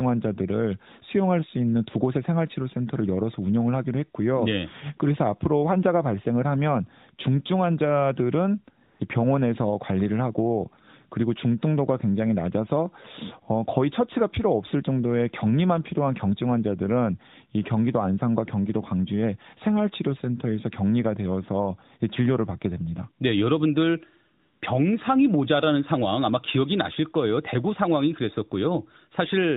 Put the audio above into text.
환자들을 수용할 수 있는 두 곳의 생활 치료 센터를 열어서 운영을 하기로 했고요. 네. 그래서 앞으로 환자가 발생을 하면 중증 환자들은 병원에서 관리를 하고 그리고 중등도가 굉장히 낮아서 어, 거의 처치가 필요 없을 정도의 격리만 필요한 경증 환자들은 이 경기도 안산과 경기도 광주의 생활치료센터에서 격리가 되어서 진료를 받게 됩니다. 네, 여러분들 병상이 모자라는 상황 아마 기억이 나실 거예요. 대구 상황이 그랬었고요. 사실